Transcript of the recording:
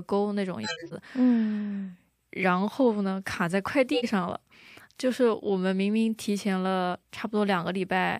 勾那种样子。嗯。然后呢，卡在快递上了，就是我们明明提前了差不多两个礼拜。